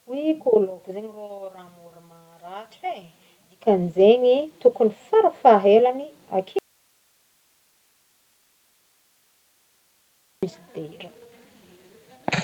Hoy, kô lôko zegny rô raha mora maratra e, dikan'izegny tokogny farafahelagny ake frizidera.